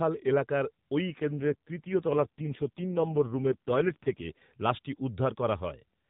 এলাকার ওই কেন্দ্রের তৃতীয় তলার তিনশো তিন নম্বর রুমের টয়লেট থেকে লাশটি উদ্ধার করা হয়